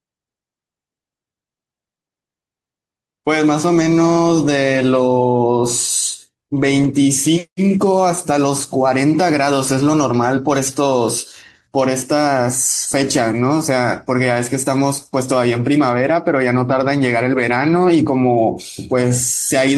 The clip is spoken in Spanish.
Pues más o menos de los 25 hasta los 40 grados es lo normal por estos, por estas fechas, ¿no? O sea, porque ya es que estamos pues todavía en primavera, pero ya no tarda en llegar el verano y como pues se ha ido